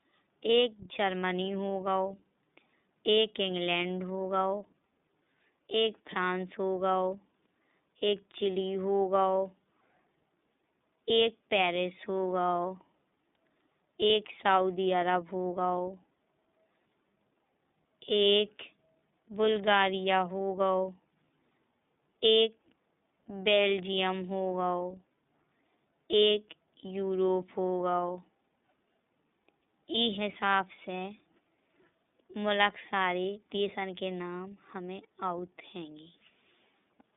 एक जर्मनी हो गओ। एक इंग्लैंड हो गओ एक फ्रांस हो गओ एक चिली हो गओ। एक पेरिस हो गओ एक सऊदी अरब हो गओ। एक बुल्गारिया हो गओ एक बेल्जियम हो गओ एक यूरोप हो गओ। ई हिसाब से मुलकसारे देशन के नाम हमे आउथ हैंगे